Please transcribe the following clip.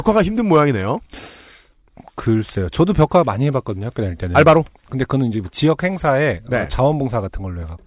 벽화가 힘든 모양이네요. 글쎄요. 저도 벽화 많이 해봤거든요. 학교 다닐 때는. 알바로? 근데 그거는 이제 지역 행사에 네. 자원봉사 같은 걸로 해갖고.